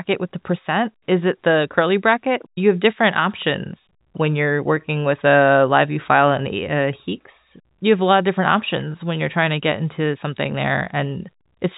with the percent? Is it the curly bracket? You have different options when you're working with a live view file and a HEEx. You have a lot of different options when you're trying to get into something there and it's